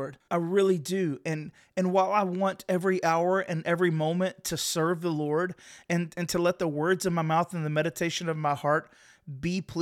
lord i really do and and while i want every hour and every moment to serve the lord and and to let the words of my mouth and the meditation of my heart be